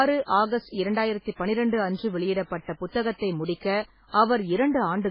ஆறு ஆகஸ்ட் இரண்டாயிரத்து பனிரெண்டு அன்று வெளியிடப்பட்ட புத்தகத்தை முடிக்க அவர் இரண்டு ஆண்டுகள்